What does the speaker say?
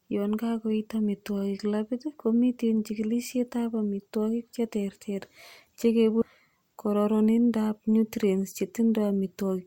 yon kakoit amitwogik labit, komiten chigilisietab amotwogik che terter chekeboishen kororonindab nutrients chetindo amitwogik